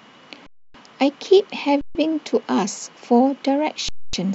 I keep having to ask for directions